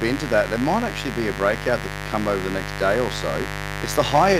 into that, there might actually be a breakout that could come over the next day or so. It's the higher